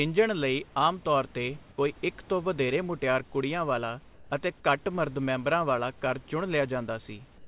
ਤ੍ਰਿੰਞਣ ਲਈ ਆਮ ਤੌਰ ਤੇ ਕੋਈ ਇੱਕ ਤੋਂ ਵਧੇਰੇ ਮੁਟਿਆਰ ਕੁੜੀਆਂ ਵਾਲਾ ਅਤੇ ਘੱਟ ਮਰਦ ਮੈੈਂਬਰਾਂ ਵਾਲਾ ਘਰ ਚੁਣ ਲਿਆ ਜਾਂਦਾ ਸੀ।